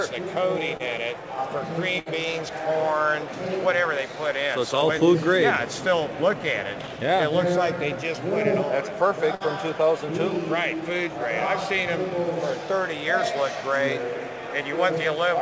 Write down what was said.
has the coating in it for green beans, corn, whatever they put in. So it's all food grade. Yeah, it's still, look at it. Yeah. It looks like they just put it on. That's perfect from 2002. Right, food grade. I've seen them for 30 years look great and you want the aluminum.